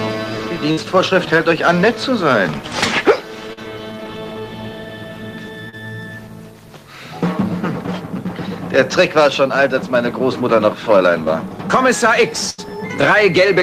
Dienstvorschrift hält euch an, nett zu sein. Der Trick war schon alt, als meine Großmutter noch Fräulein war. Kommissar X, drei gelbe